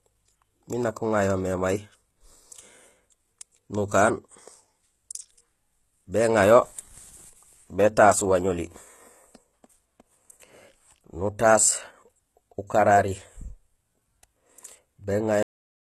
miin nak uŋayo mé may nukaan, béŋayo bétaas wañoli, nutaas ukarari, béŋayo